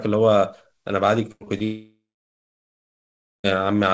اللي هو أنا بعادي كروكوديلو عمي